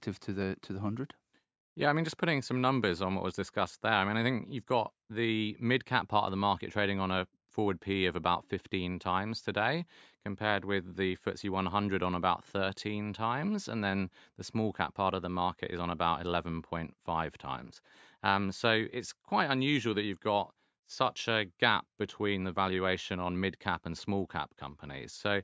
to the to the hundred? Yeah, I mean, just putting some numbers on what was discussed there. I mean, I think you've got the mid cap part of the market trading on a forward P of about 15 times today, compared with the FTSE 100 on about 13 times. And then the small cap part of the market is on about 11.5 times. Um, so it's quite unusual that you've got such a gap between the valuation on mid cap and small cap companies. So